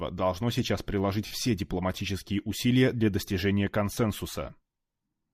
должно сейчас приложить все дипломатические усилия для достижения консенсуса.